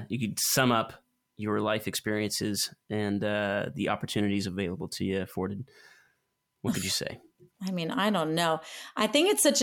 you could sum up your life experiences and uh, the opportunities available to you afforded. What could you say? I mean, I don't know. I think it's such a